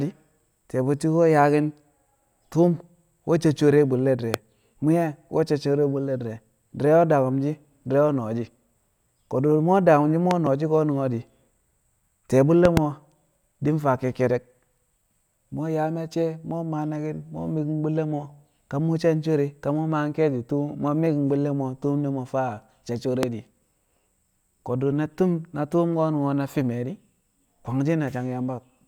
di̱ ti̱ye̱ bu̱ti̱ we̱ yaaki̱n tu̱u̱m we̱ sa sho̱o̱re̱ a bu̱lle̱ di̱re̱ mwi̱ye̱ we̱ sa sho̱o̱re̱ bu̱lle̱ di̱re̱ di̱re̱ we̱ daku̱m shi̱ di̱re̱ we̱ no̱o̱shi̱ ko̱du̱ mu̱ we̱ daku̱m shi̱ mu̱ we̱ no̱o̱shi̱ ko̱nu̱n di̱ ti̱ye̱ bu̱lle̱ mo̱ di̱ faa kekkedek mu̱ we̱ yaa me̱cce mu̱ we̱ maa naki̱ mu̱ mikin bu̱lle̱ mo̱ ka mu̱ sa sho̱o̱re̱ ka mu̱ maa ke̱e̱shi̱ tu̱u̱ mu̱ yang mikin bu̱lle̱ mo̱ tu̱u̱m mo̱ faa sa sho̱o̱re̱ dɪ ko̱du̱ na tu̱u̱m ko̱ na fi̱m di̱ kwangshi̱n a sang Yamba Yamba.